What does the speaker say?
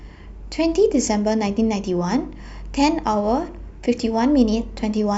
twenty December nineteen ninety one ten hour fifty one minute twenty one